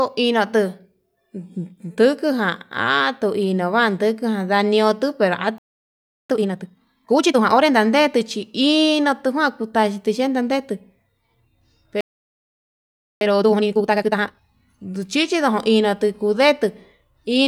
inatu, nduku jan iná ha atuu njuand ndike nañiutu pero atuu iná tuu cuchi toján onre nan dandete chi ina'a tujuan kutayiti chen ndande pero ndujuni kuu, ndaga kuta ján nduchichi no'o inatu kudetu